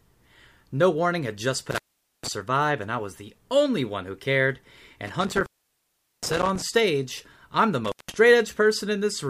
No Warning had just put Survive, and I was the only one who cared, and stage, I'm the straight edge person in this